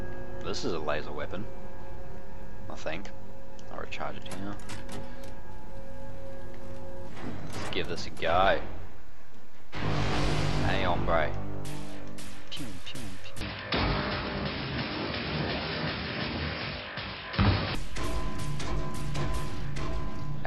This is a laser weapon. I think. I'll recharge it here. Let's give this a go hombre. Pew, pew, pew.